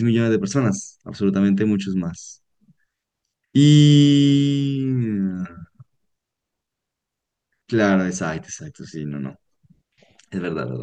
millones de personas. Absolutamente muchos más. Y. Claro, exacto, exacto, sí, no, no, es verdad, verdad.